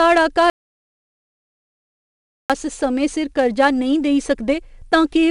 साढ़ा घर अस समें सिर कर्जा नेईं देई सकदे तां केह्